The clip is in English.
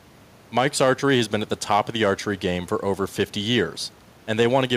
Mike's Archery has been at the top of the archery game for over 50 years, and they want to give